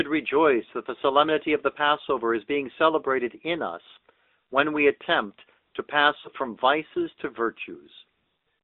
rejoice that the solemnity of the Passover is being celebrated in us when we attempt to pass from vices to virtues.